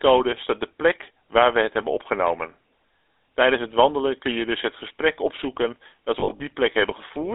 tijdcode staat de plek waar we het hebben opgenomen. Tijdens het wandelen kun je dus het gesprek opzoeken dat we op die plek hebben gevoerd